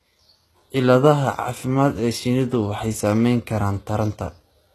Cilladaha caafimaad ee shinnidu waxay saamayn karaan taranta.